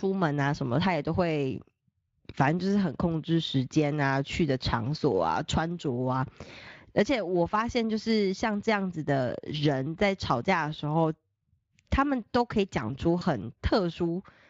出门啊什么，他也都会，反正就是很控制时间啊，去的场所啊，穿着啊。而且我发现，就是像这样子的人，在吵架的时候，他们都可以讲出很特殊，